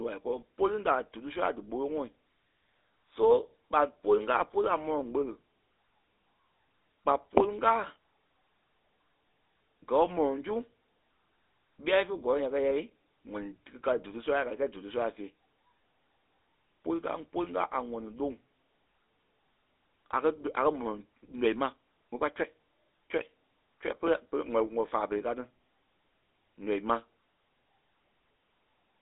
noai kɔlɔŋ. Póni da dúdu sua dí ɓóloŋɔɔ. So ɓa poni kaa póni a mɔlɔŋ kpele. ɓa poni kaa kɔɔ mɔlɔŋ su, ɓîa ífe gɔlɔŋ ya kɛ̀ ya ŋɔni dí ka dúdu sua ka ti kɛɛ dúdu sua fêi. Póni ka póni kaa a ŋɔni loŋ a kɛ̀ a kɛ̀ mɔlɔŋ lɔii ma ŋ̀óo kɛ tre tre tre pere- pere wɔ̀ wɔ̀ faa pere ka ti nɔii ma